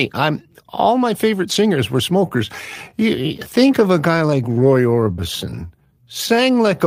I'm all my favorite singers were smokers. You, think of a guy like Roy Orbison, sang like a